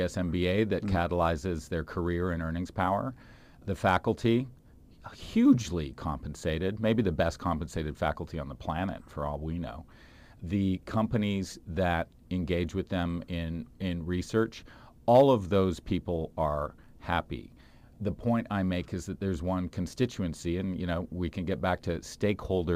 MBA that mm-hmm. catalyzes their career and earnings power, the faculty hugely compensated, maybe the best compensated faculty on the planet for all we know. The companies that engage with them in, in research, all of those people are happy. The point I make is that there's one constituency, and you know we can get back to stakeholder